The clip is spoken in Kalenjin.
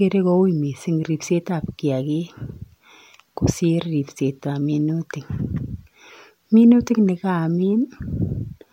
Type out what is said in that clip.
oker koui missing ripset ab kiyakik kosir ripset ab minutik munutik nda kamin